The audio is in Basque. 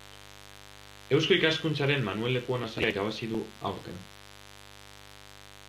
Eusko Ikaskuntzaren Manuel Lekuona saria irabazi du aurten.